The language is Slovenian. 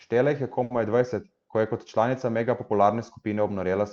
Štela jih je komaj dvajset, ko je kot članica megapopularne skupine obnorela